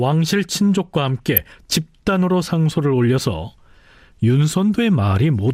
왕실 친족과 함께 집단으로 상소를 올려서 윤선도의 말이 모두